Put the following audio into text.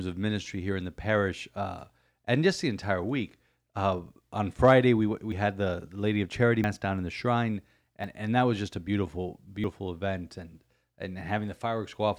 of ministry here in the parish, uh, and just the entire week. Uh, on Friday we we had the Lady of Charity Mass down in the shrine, and and that was just a beautiful beautiful event, and and having the fireworks go off